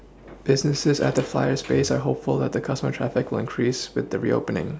businesses at the Flyer's base are hopeful that the customer traffic will increase with the reopening